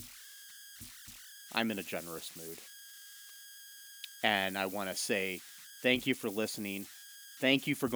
I'm in a generous mood. And I want to say thank you for listening. Thank you for